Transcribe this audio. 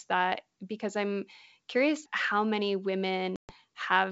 that because I'm curious how many women have